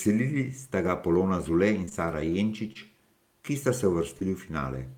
Razveselili sta ga Polona Zule in Sara Jenčič, ki sta se uvrstili v finale.